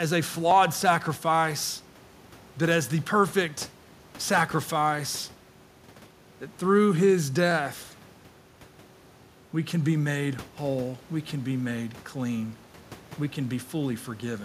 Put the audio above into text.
as a flawed sacrifice, but as the perfect sacrifice, that through his death, we can be made whole, we can be made clean, we can be fully forgiven.